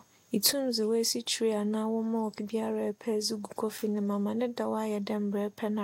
itum dze wo esikyire anaa wo milk biara epɛ gu kͻfe no mu ama ne dɛw ayɛ dɛ mbrɛ epɛ